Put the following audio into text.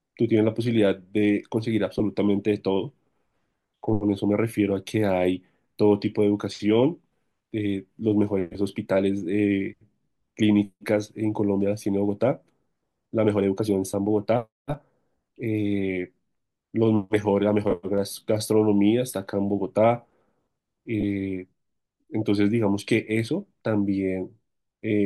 tú tienes la posibilidad de conseguir absolutamente de todo. Con eso me refiero a que hay todo tipo de educación, eh, los mejores hospitales, eh, clínicas en Colombia las tiene Bogotá, la mejor educación está en Bogotá, eh, los mejores, la mejor gas- gastronomía está acá en Bogotá. eh, entonces digamos que eso también eh,